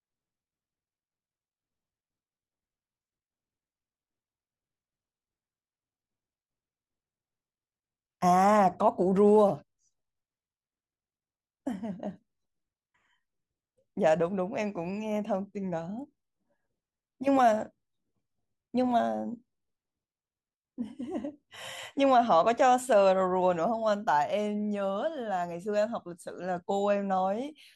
À có củ rùa. Dạ đúng đúng em cũng nghe thông tin đó. Nhưng mà nhưng mà nhưng mà họ có cho sờ đầu rùa nữa không anh? Tại em nhớ là ngày xưa em học lịch sử là cô em nói